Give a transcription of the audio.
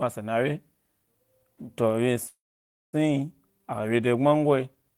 se na wye, to wyi sni, awye de gbmangoe,